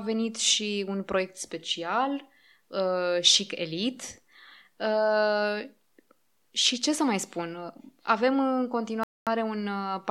venit și un proiect special, uh, Chic Elite, uh, și ce să mai spun? Avem în continuare un uh,